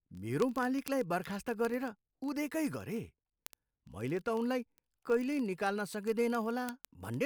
मेरो मालिकलाई बर्खास्त गरेर उदेकै गरे। मैले त उनलाई कहिल्यै निकाल्न सकिँदैन होला भन्ने